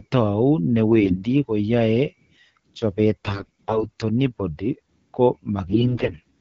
tau ne wendi ko yaaye chopeetap autoanibody ko making'en.